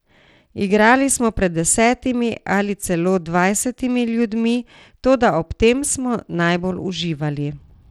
Igrali smo pred desetimi ali celo dvajsetimi ljudmi, toda ob tem smo najbolj uživali.